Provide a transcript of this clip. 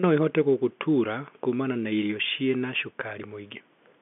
noĩhote gugutuura kumana na irio ciĩna cukari mũingĩ